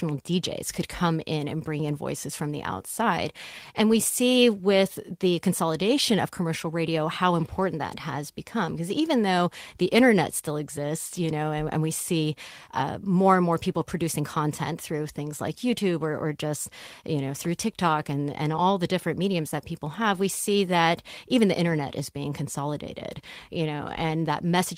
DJs could come in and bring in voices from the outside. And we see with the consolidation of commercial radio how important that has become. Because even though the internet still exists, you know, and, and we see uh, more and more people producing content through things like YouTube or, or just, you know, through TikTok and, and all the different mediums that people have, we see that even the internet is being consolidated, you know, and that messaging